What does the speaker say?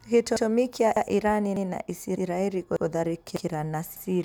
Gi͂tu͂mi ki͂a Irani na Isirai͂ri guthariki͂rana Syria